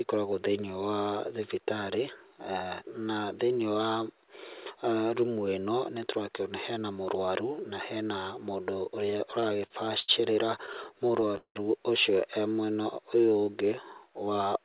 cikoragwo thĩiniĩ wa thibitarĩ, na thĩiniĩ wa rumu ĩno, nĩtũrakĩona hena mũrwaru, na hena mũndũ ũrĩa ũragĩbacĩrĩra mũrwaru ũcio e mwena ũyũ ũngĩ wa